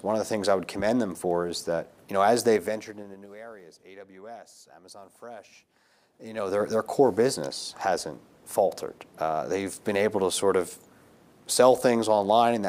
one of the things I would commend them for is that, you know, as they ventured into new areas, AWS, Amazon Fresh, you know, their, their core business hasn't faltered. Uh, they've been able to sort of sell things online in